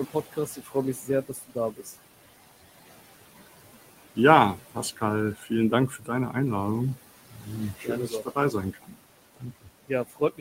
im Podcast. Ich freue mich sehr, dass du da bist. Ja, Pascal, vielen Dank für deine Einladung. Ähm, schön, Gerne dass doch. ich dabei sein kann. Danke. Ja, freut mich